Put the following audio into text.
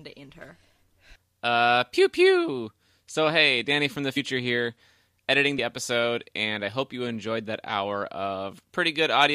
to end her. Uh, pew pew! So, hey, Danny from the future here, editing the episode, and I hope you enjoyed that hour of pretty good audio